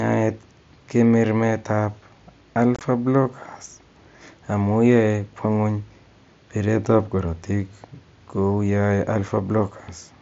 nyai kemirmetab ab Alpha Beta Blockers amu yae kwangony biret ab korotik kou ye ae alpha blockesr